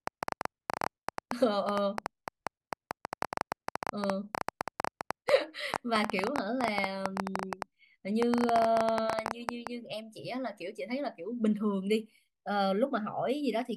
ờ ờ ờ. và kiểu hả là ừm, như ờ, như như như em chị á là kiểu chị thấy là kiểu bình thường đi Ờ, lúc mà hỏi gì đó thì